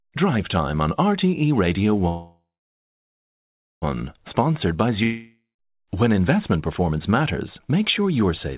Drive Time on RTE Radio 1, sponsored by When investment performance matters, make sure your